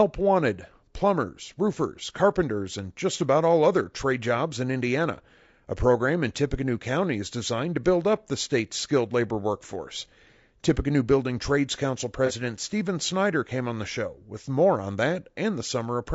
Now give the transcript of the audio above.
Help wanted plumbers, roofers, carpenters, and just about all other trade jobs in Indiana. A program in Tippecanoe County is designed to build up the state's skilled labor workforce. Tippecanoe Building Trades Council President Stephen Snyder came on the show with more on that and the Summer